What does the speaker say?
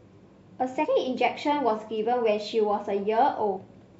a second injection was given when she was a year old